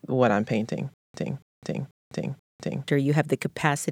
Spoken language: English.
what I'm painting. painter, you have the capacity